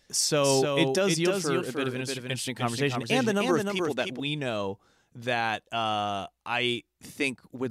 So it does yield for a bit of an interesting conversation, and the number of people that we know that uh, I think would